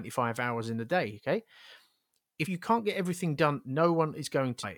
25 hours in a day. Okay. If you can't get everything done, no one is going to die